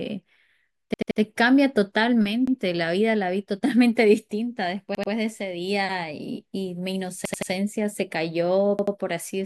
Te cambia totalmente, la vida la vi totalmente distinta después de ese día y, y mi inocencia se cayó, por así